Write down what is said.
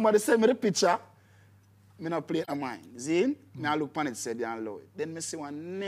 sent me the picture, me not play it in mind. See? Mm. Me I look pan it, said down low. Then me see one